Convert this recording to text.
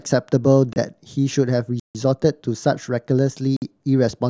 unacceptable that he should have resorted to such recklessly irresponsible